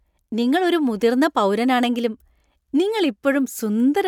നിങ്ങൾ ഒരു മുതിർന്ന പൗരനാണെങ്കിലും , നിങ്ങൾ ഇപ്പോഴും സുന്ദരനാണ്